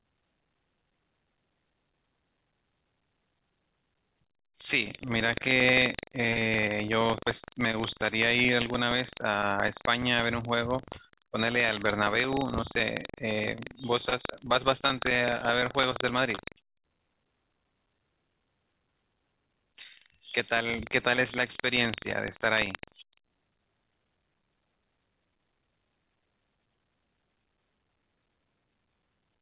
Sí, mira que eh, yo pues me gustaría ir alguna vez a España a ver un juego, ponerle al Bernabéu, no sé, eh, vos has- vas bastante a, a ver juegos del Madrid. ¿Qué tal, qué tal es la experiencia de estar ahí?